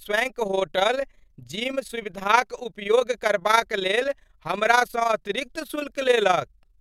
Swank hotel gym सुविधाक उपयोग करबाक लेल हमरासँ अतिरिक्त शुल्क लेलक।